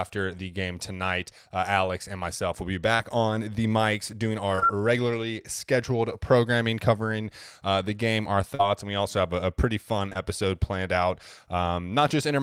after the game tonight, uh, Alex and myself will be back on the mics doing our regularly scheduled programming, covering uh, the game, our thoughts. And we also have a, a pretty fun episode planned out, um, not just inter